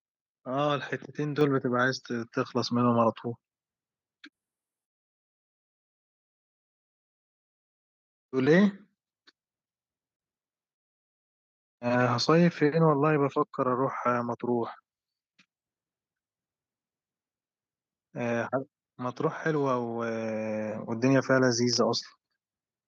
اه الحتتين دول بتبقى عايز تخلص منهم على طول تقول ايه آه، هصيف فين والله بفكر اروح آه، مطروح آه، ح- مطروح حلوة و... آه، والدنيا فيها لذيذة اصلا